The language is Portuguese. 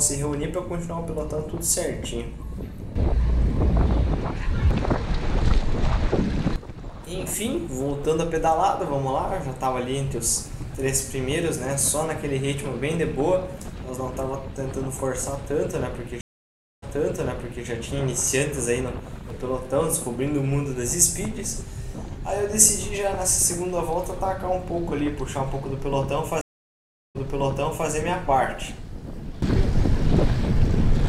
se reunir para continuar o pelotão tudo certinho. Enfim, voltando a pedalada, vamos lá, já estava ali entre os três primeiros, né? Só naquele ritmo bem de boa. Nós não tava tentando forçar tanto, né? Porque já tinha iniciantes aí no, no pelotão, descobrindo o mundo das speeds. Aí eu decidi já nessa segunda volta atacar um pouco ali, puxar um pouco do pelotão, fazer minha parte.